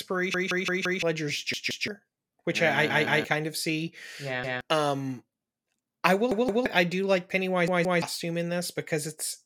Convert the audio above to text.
inspiration from heath ledger's joker which yeah. Mm. I, I can kind of see yeah um i will say that i do like pennywise's costume in this because it's